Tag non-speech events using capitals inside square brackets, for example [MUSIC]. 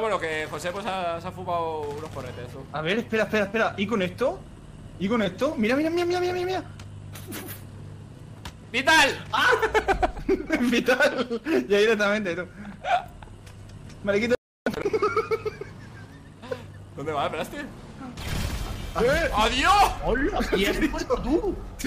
vámonos, que José pues se ha fumado unos corretes. A ver, espera, espera, espera. ¿Y con esto? ¿Y con esto? Mira, mira, mira, mira, mira, mira. ¡Vital! ¡Ah! [LAUGHS] Vital, ya directamente, tú. Mariquito. ¿Dónde va? ¿Esperaste? ¿Eh? ¡Adiós! ¡Hola! ¿Y has muerto tú? Te